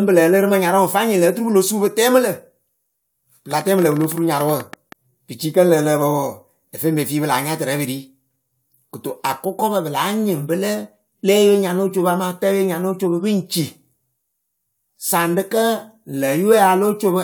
pɨ lǝǝ lɨɨrɨ mɨ nyarʊ pɨ faŋ nyɩŋ lǝ oturu pɨlo su pɨ tɛmɨ lǝ pɨ la tɛmɨlǝ pɨ lo furu nyarʊwǝ. pɨ ci kǝ lǝ ǝ lǝ pǝ wɔɔ, efeŋbefi pɨ láa nya tɨrɛ pɨ ri. Kɨto akʊkɔpǝ pɨ láa nyɩŋ pɨlǝ leeye nya nóo co pɨ amaa pɨ lǝ tǝye nya nóo co pɨ ŋ ci saŋɖɨ kǝ lǝ yɨwe a ya lóo co pɨ